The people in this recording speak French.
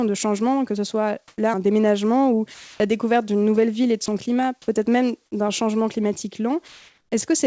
de changement, que ce soit là un déménagement ou la découverte d'une nouvelle ville et de son climat, peut-être même d'un changement climatique lent. Est-ce que c'est